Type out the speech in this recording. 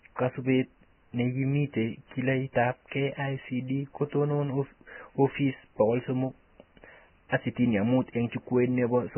kasubet neikimiti kiletab KICD koton Office365 eng jukwait nebo